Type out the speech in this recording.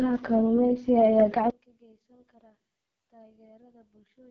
kalluumeysiga ayaa gacan ka geysan kara taageerada bulshooyinka